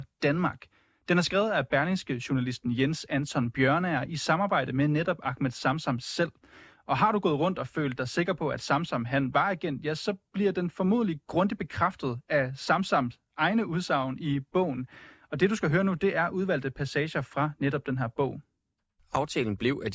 Danmark. Den er skrevet af berlingske journalisten Jens Anton Bjørnær i samarbejde med netop Ahmed Samsam selv. Og har du gået rundt og følt dig sikker på, at Samsam han var agent, ja, så bliver den formodentlig grundigt bekræftet af Samsams egne udsagn i bogen. Og det, du skal høre nu, det er udvalgte passager fra netop den her bog. Aftalen blev, at